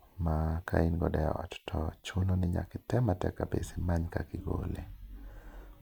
ma kain godo eot to chuno ni nyakitem matek kabisa imany kakigole.